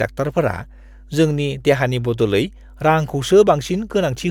डाक्टारफोरा जोंनि देहानि बदलै रांखौसो बांसिन गोनांथि